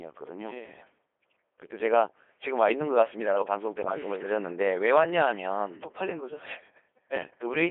예. 그때 제가 지금 와 있는 것 같습니다라고 방송 때 말씀을 예. 드렸는데 왜 왔냐 하면 쪽팔린 거죠 사실. 네, 예,